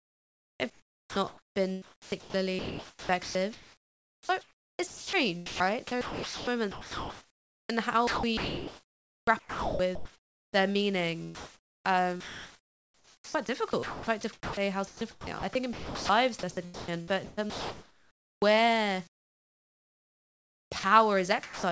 they've not been particularly effective. So it's strange, right? There are these huge moments, and and how we grapple with their meaning um, it's quite difficult. It's quite difficult to say how significant they are. I think in people's lives they're significant, but in terms of where power is exercised